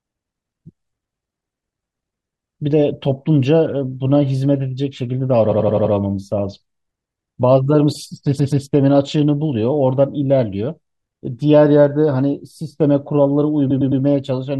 Bir de toplumca e, buna hizmet edecek şekilde davranmamız lazım. Bazılarımız sistemin açığını buluyor, oradan ilerliyor. E, Diğer yerde hani sisteme kurallara uymaya çalışan